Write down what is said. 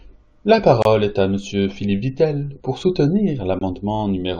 La parole est à Monsieur Philippe Vitel, pour soutenir l’amendement